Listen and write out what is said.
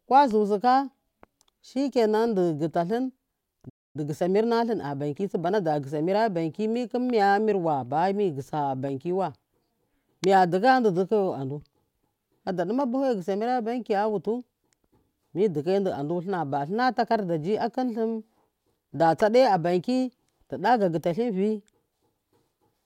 kwa zusuka shikenan du ghuta hum dugu sa mir dalim abanki subana dagisa mira banki miktn miya mir wa mi miya dikaya ndi dikayau andu fada da ɗitma bafu a gisa mira banki yawutu midikaidi adu thina batlina takarda ji a khum khum da tsade a banki diɗa gagita lin